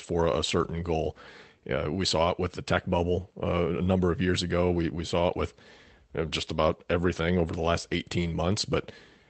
for a certain goal. Uh, we saw it with the tech bubble a number of years ago. We, we saw it with of just about everything over the last 18 months, but